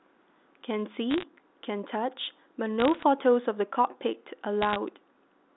can see can touch but no photos of the cockpit allowed